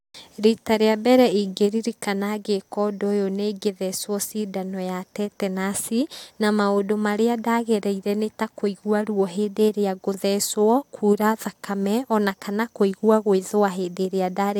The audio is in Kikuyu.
Rita rĩa mbere ingĩririkana ngĩka ũndũ uyu nĩ gĩthecwo cindano ya Tetenus na maũndũ marĩa ndagereire nĩtakũigua rũo hĩndĩ ĩrĩa ngũthecwo kura thakame, ona kana kũigua gwĩthũa hĩndi irĩa